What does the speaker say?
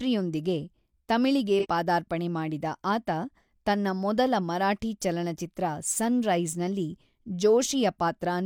ವೆಟ್ರಿಯೊಂದಿಗೆ ತಮಿಳಿಗೆ ಪಾದಾರ್ಪಣೆ ಮಾಡಿದ ಆತ ತನ್ನ ಮೊದಲ ಮರಾಠಿ ಚಲನಚಿತ್ರ ಸನ್‌ರೈಸ್‌ನಲ್ಲಿ ಜೋಶಿಯ ಪಾತ್ರ